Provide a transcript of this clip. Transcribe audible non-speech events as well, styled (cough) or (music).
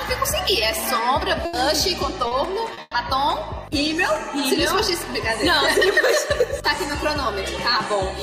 que eu consegui é sombra, blush, contorno, batom Rímel. Se não fosse brincadeira. Não, você não (laughs) Tá aqui meu cronômetro. Tá bom.